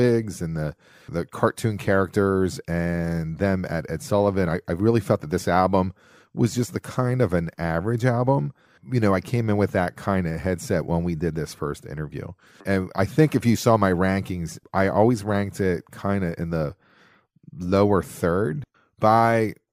wigs and the the cartoon characters and them at ed sullivan I, I really felt that this album was just the kind of an average album you know i came in with that kind of headset when we did this first interview and i think if you saw my rankings i always ranked it kind of in the lower third by